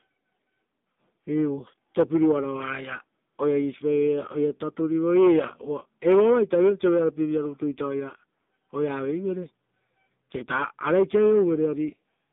Iu topiruara ia oira tatupaivo. Uva evoavaita viapau oisio vearovira rutu oira taturive, osia araisi aiouvereita